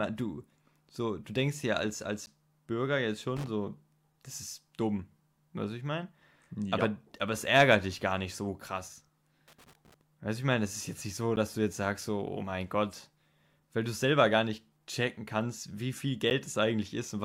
meine? Du, so, du denkst ja als, als Bürger jetzt schon so, das ist dumm. Weißt du, ich meine? Ja. Aber, aber es ärgert dich gar nicht so krass. Weißt du, ich meine, es ist jetzt nicht so, dass du jetzt sagst so, oh mein Gott, weil du es selber gar nicht checken kannst, wie viel Geld es eigentlich ist und